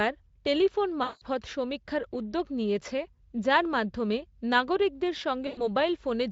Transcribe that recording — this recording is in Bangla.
টেলিফোন মারফৎ সমীক্ষার উদ্যোগ নিয়েছে, যার মাধ্যমে নাগরিকদের সঙ্গে মোবাইল ফোনে